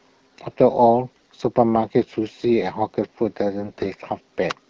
after all supermarket sushi and hawker food doesn't taste half bad